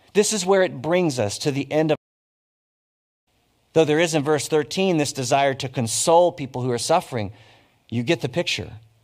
This is where it brings us to the end of Though there is in verse 13 this desire to console people who are suffering, you get the picture.